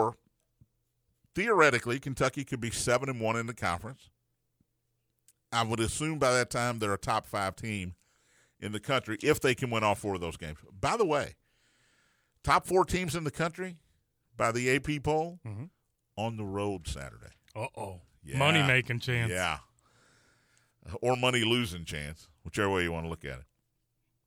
theoretically Kentucky could be seven and one in the conference. I would assume by that time they're a top five team in the country if they can win all four of those games. By the way, top four teams in the country by the AP poll. Mm-hmm on the road Saturday. Uh oh. Yeah. Money making chance. Yeah. Or money losing chance, whichever way you want to look at it.